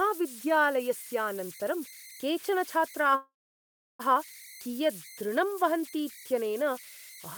महाविद्यालयस्यानन्तरं केचन छात्राः कियदृणं वहन्तीत्यनेन अहं